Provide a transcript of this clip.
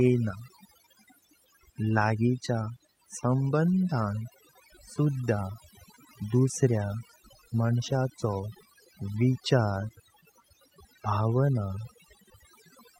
येना। लगीचा संबंधान सुध्दा दुसऱ्या मांसाचो विचार, भावना,